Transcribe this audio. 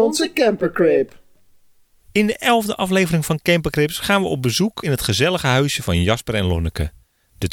onze campercrip. In de elfde aflevering van Campercrips gaan we op bezoek in het gezellige huisje van Jasper en Lonneke. De